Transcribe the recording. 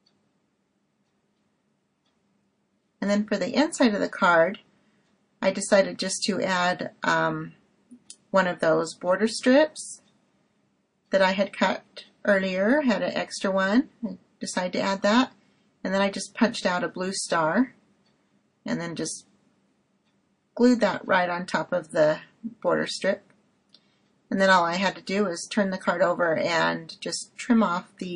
And then for the inside of the card, I decided just to add um, one of those border strips that I had cut earlier, had an extra one, decided to add that. And then I just punched out a blue star and then just glued that right on top of the border strip. And then all I had to do was turn the card over and just trim off the